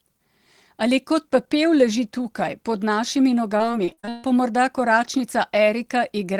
Ali kot pepel leži tukaj, pod našimi nogami, ali pa morda koračnica Erika igra